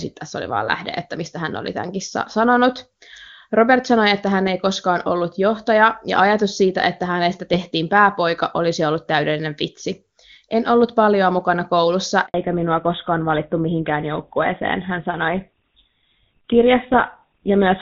sitten tässä oli vaan lähde, että mistä hän oli tämänkin sanonut. Robert sanoi, että hän ei koskaan ollut johtaja, ja ajatus siitä, että hänestä tehtiin pääpoika, olisi ollut täydellinen vitsi. En ollut paljon mukana koulussa eikä minua koskaan valittu mihinkään joukkueeseen, hän sanoi. Kirjassa ja myös